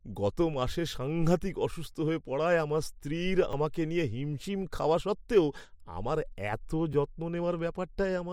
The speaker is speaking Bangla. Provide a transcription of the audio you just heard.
গত মাসে সাঙ্ঘাতিক অসুস্থ হয়ে পড়ায় আমার স্ত্রীর আমাকে নিয়ে হিমশিম খাওয়া সত্ত্বেও আমার এত যত্ন নেওয়ার ব্যাপারটায় আমার